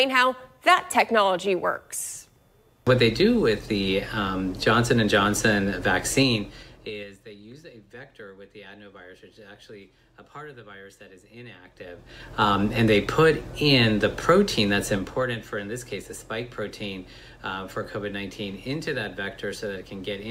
how that technology works. What they do with the um, Johnson and Johnson vaccine is they use a vector with the adenovirus, which is actually a part of the virus that is inactive, um, and they put in the protein that's important for, in this case, the spike protein uh, for COVID-19 into that vector so that it can get